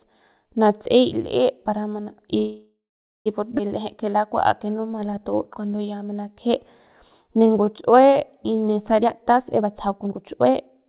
natse'ey l'e para mana y budut l'eje que lakua que no malatut cuando ya manakje ne ngutsu'e y ne saria tas es batsajau con ngutsu'ue